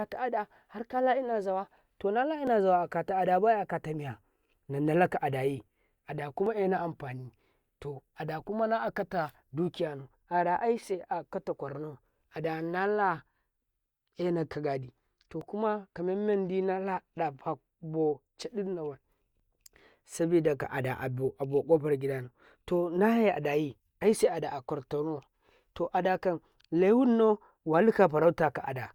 ada harkala ina zawa to nala ina zawabai akato adabai a kata miya nan dala ka adayi ada kuma ena ka amfani to ada kuma na'aka ta duki yanau aise akataƙwarnau ada nala ena ka gadi to kuma kamen mandi nala ɗafa ƃo cadinna bai sa bida ka'ada abo ofar gidannau to naye adayi aise ada aƙwar tanau to adakan ewinnau waluka farauta ko'ada